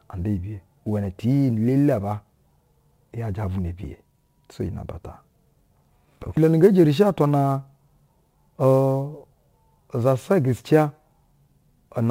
anda iyi biye iwɛnɛ ti-iyi-elele aba ‘yajɛ. Avwuna biye-so, iyi namba ta. Ecilo na nge jerishi atwa n aur uzasa geskiya, una